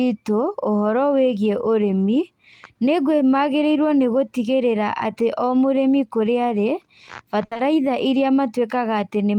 itũ, ũhoro wĩgiĩ ũrĩmi, nĩ gwĩ magĩrĩirwo nĩ gũtigĩrĩra o mũrĩmi kũrĩa arĩ, bataraitha iria matuĩkaga atĩ